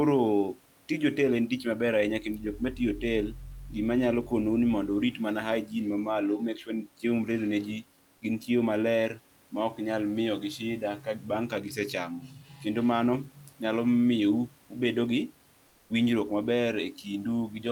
Koro tij otel en tich maber ahinya kendo jok matiyo e otel, gimanyalo konowu ni mondo urit mana hygene mamalo. u make sure ni chiemo mutedo ne ji gin chiemo maler ma okinyal miyo gi shida bang' ka gisechamo. Kendo mano nyalo miyo u bedo gi winjruok maber e kindu gi